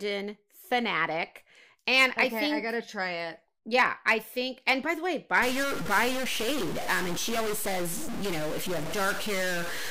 london fanatic and okay, i think i gotta try it yeah i think and by the way buy your buy your shade um and she always says you know if you have dark hair